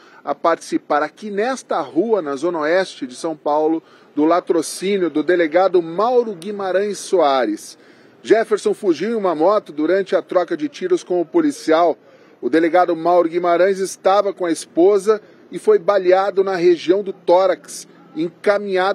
a participar aqui nesta rua, na Zona Oeste de São Paulo, do latrocínio do delegado Mauro Guimarães Soares. Jefferson fugiu em uma moto durante a troca de tiros com o policial. O delegado Mauro Guimarães estava com a esposa e foi baleado na região do tórax, encaminhado